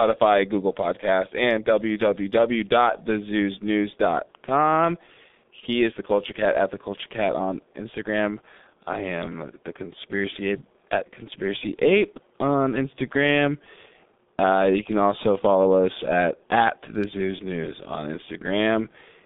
Spotify, Google Podcast, and www.thezoosnews.com. He is the Culture Kat at the Culture Kat on Instagram. I am the Conspiracy Ape at Conspiracy Ape on Instagram. Uh, you can also follow us at at the Zoo's News on Instagram.